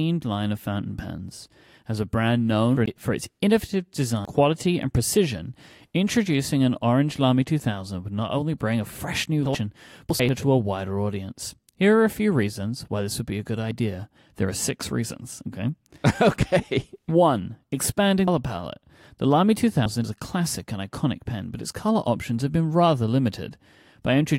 line of fountain pens. As a brand known for its innovative design, quality, and precision, introducing an Orange Lamy 2000 would not only bring a fresh new collection, but to a wider audience. Here are a few reasons why this would be a good idea. There are six reasons, okay? okay. One, expanding color palette. The Lamy 2000 classic and iconic pen, but its color options have been rather limited. By